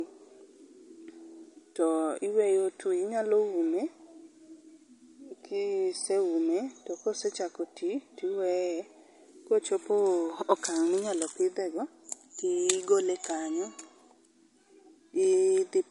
pii. To iweyo twe, to inyalo ume, kiseume kosechako tii tiweye, kosechopo e okang minyalo pidhe go tigole kanyo tidhi